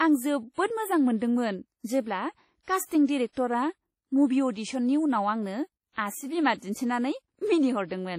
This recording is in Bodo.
आं जोबोद मोजां मोनदोंमोन जेब्ला कास्टिं डिरेक्टरआ मुभि अ'डिशननि उनाव आंनो आसि बिमा दिन्थिनानै मिनिहरदोंमोन।